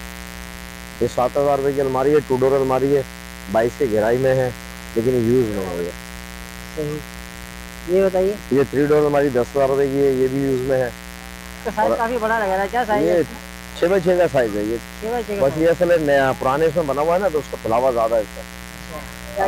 का ये सात हजार रूपए की अलमारी है टू डोर अलमारी है बाईस के गहराई में है लेकिन यूज़ में है ये सही ये बताइए ये थ्री डोर अलमारी दस हज़ार रूपए की है ये भी यूज़ में है छह बाई छह का साइज़ है ये छह बाई छह बस ये असल नया पुराने इसमें बना हुआ है ना तो उसका फैलावा ज़्यादा है इसका अच्छा क्या